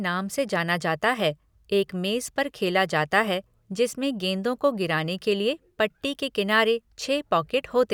नाम से जाना जाता है, एक मेज पर खेला जाता है जिसमें गेंदों को गिराने के लिए पट्टी के किनारे छह पॉकेट होते